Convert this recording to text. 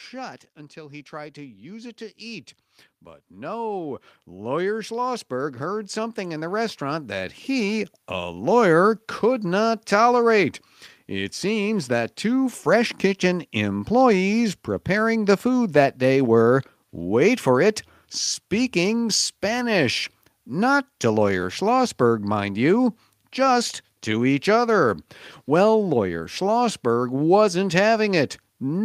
shut until he tried to use it to eat. But no, lawyer Schlossberg heard something in the restaurant that he, a lawyer, could not tolerate. It seems that two Fresh Kitchen employees preparing the food that day were, wait for it, speaking Spanish. Not to lawyer Schlossberg, mind you, just to each other. Well, lawyer Schlossberg wasn't having it.